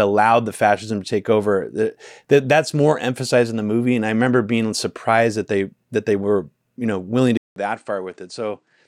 allowed the fascism to take over that, that that's more emphasized in the movie and i remember being surprised that they that they were you know willing to go that far with it so